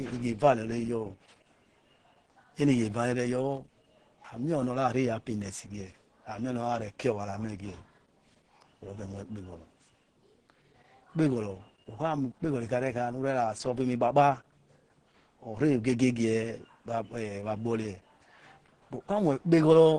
igie eva reyor eni igie eva reyor amienerari happiness gie ami onora riekeowara meh ghi rokhiemo i kpgoro ekhare kha nurera solve enekpakpa oriogie gie gie we agnorie ukpolmoi kpegoro no